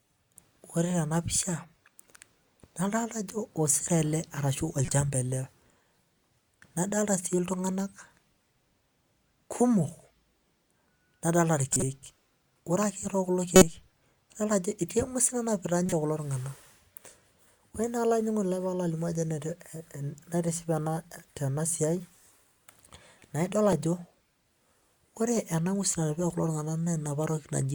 Ore tenapisha adolita ajo osero ele ashu olchamba ele nadolita ltunganak kumok nadolita irkiek ore kulo kiek adolta ajo etii etii entoki nanapita kulo tunganak ore entoki naitoship tenasiai naidol ajo ore enangwes nanapita kulo tunganak meenapa toki naji